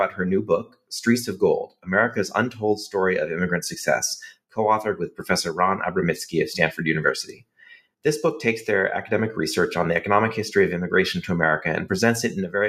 about her new book, Streets of Gold America's Untold Story of Immigrant Success, co authored with Professor Ran Abramitzky of Stanford University. This book takes their academic research on the economic history of immigration to America and presents it in a very